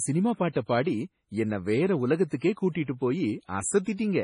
Cinema பாட்ட பாடி, என்ன வேற உலகத்துக்கே கூட்டிட்டு போயி அசத்திட்டீங்க!